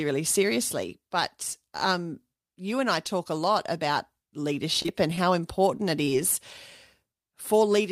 really seriously. But um, you and I talk a lot about leadership and how important it is for